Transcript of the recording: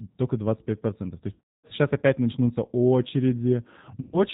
только 25%. То есть, получается, сейчас опять начнутся очереди. очень